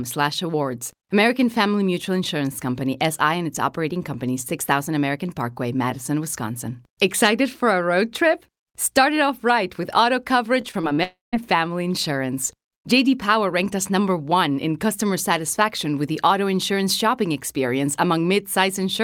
American Family Mutual Insurance Company, SI, and its operating company, 6000 American Parkway, Madison, Wisconsin. Excited for a road trip? Start it off right with auto coverage from American Family Insurance. JD Power ranked us number one in customer satisfaction with the auto insurance shopping experience among mid-size